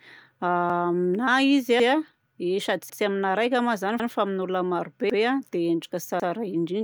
aminahy izy a, ie sady tsy aminahy raika moa zany fa amin'ologna marobe a, dia endrika tsara indrindrany